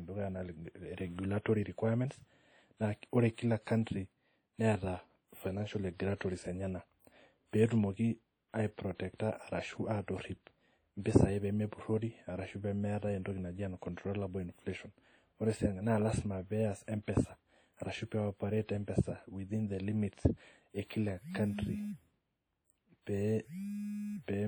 enedukuya naa regulatory requirements naa ore kila kantri Neeta financial regulatories enyena petumoki a protector ashu atotip mpisai pee metorori ashu pee meetae entoki najii unctroler infotion ore naa lasima pee eas mpesa ashu pee operate mpesa within the limit ee kila country pee